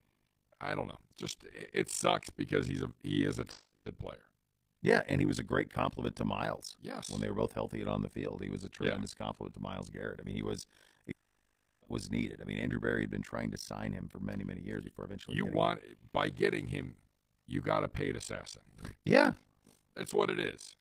I don't know. Just it, sucks because he's a he is a talented player. Yeah, and he was a great compliment to Myles. Yes. When they were both healthy and on the field, he was a tremendous yeah. compliment to Myles Garrett. I mean, he was was needed. I mean, Andrew Berry had been trying to sign him for many, many years before eventually. You want him. by getting him, you got a paid assassin. Yeah. That's what it is.